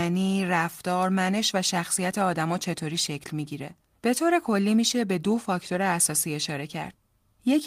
یعنی رفتار منش و شخصیت آدما چطوری شکل میگیره به طور کلی میشه به دو فاکتور اساسی اشاره کرد یکی